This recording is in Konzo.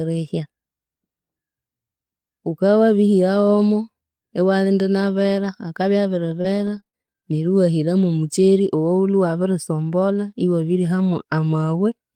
ebyabirihya, wukabya wabirihira w'omo, iwalinda inabera, akabya inabiribera n'eryo iwahira mw'omukyeri owawulwe iwabirisombolha iwabirihamu amabwe